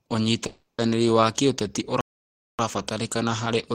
ũnyitanĩri wa kĩũteti ũrabataranĩka harĩ